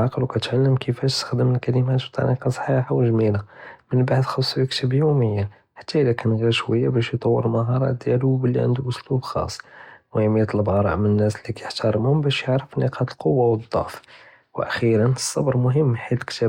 אלעקל ו קטעלם כיפאש תסתעמל אלכלמאט בדריקה סחיחה ו ג'מילה, מן בעד חסכו יכתב יומיא, חתי איפא קאן ג'יר שוيا באש יטוור אלמה'אראת דיאלו ו יולי ענדו אסلوب חס, אלמחם יתלב ארא' מן אלناس לי קיהתרמום באש יערף נקאט אלכועה ו אלדערף, ו אכשירן אלסבר מחם חית אלכתאבה